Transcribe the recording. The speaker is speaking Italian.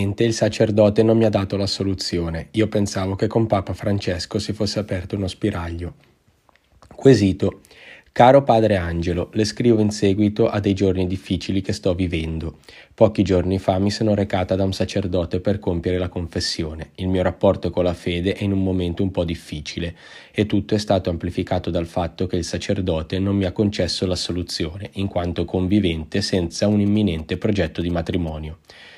e il sacerdote non mi ha dato l'assoluzione. Io pensavo che con Papa Francesco si fosse aperto uno spiraglio. Quesito. Caro padre Angelo, le scrivo in seguito a dei giorni difficili che sto vivendo. Pochi giorni fa mi sono recata da un sacerdote per compiere la confessione. Il mio rapporto con la fede è in un momento un po' difficile e tutto è stato amplificato dal fatto che il sacerdote non mi ha concesso l'assoluzione, in quanto convivente senza un imminente progetto di matrimonio.